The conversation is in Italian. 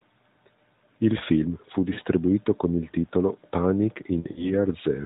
Il film fu distribuito con il titolo "Panic in Year Zero!